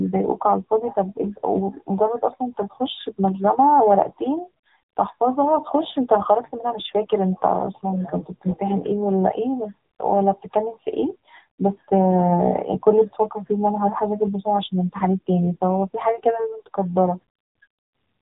ويضايقوك على الفاضي طب انت مجرد اصلا انت بتخش بملزمة ورقتين تحفظها تخش انت خرجت منها مش فاكر انت اصلا كنت بتمتحن ايه ولا ايه بس ولا بتتكلم في ايه بس آه، يعني كل اللي بتفكر فيه ان انا هروح اذاكر بسرعة عشان الامتحان التاني فهو في حاجة كده لازم تقدرها